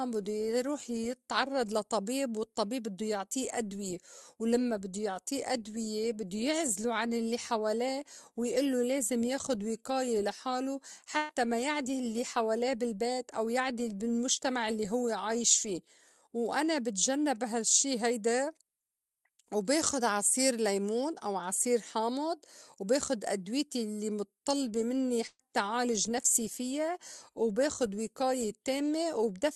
بدّو يروح يتعرّض لا طبيب، والطّبيب بدّو يعطي أدوية، ولمّا بدّو يعطي أدوية بدّو يعزله عن الّي حواليه ويئلّو لازم ياخد وقاية لحاله حتّى ما يعدي الّي حواليه بالبيت أو يعدي بالمُجتمع الّي هوّ عايش في، وأنا بتجنّب هالشّي هيدا وباخُد عصير ليمون أو عصير حامُض وباخد أدويتي الّي مطّلبي منّي حتّى عالج نفسي فيّا وباخُد وقاية التامّة وبدفّي